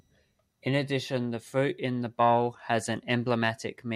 In addition, the fruit in the bowl has an emblematic